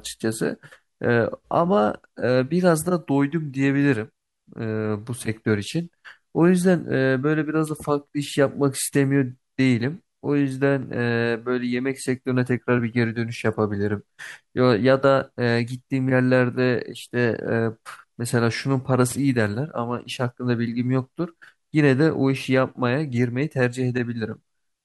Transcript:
açıkçası. E, ama e, biraz da doydum diyebilirim e, bu sektör için. O yüzden e, böyle biraz da farklı iş yapmak istemiyor değilim. O yüzden e, böyle yemek sektörüne tekrar bir geri dönüş yapabilirim. Ya, ya da e, gittiğim yerlerde işte e, p- mesela şunun parası iyi derler ama iş hakkında bilgim yoktur. Yine de o işi yapmaya girmeyi tercih edebilirim.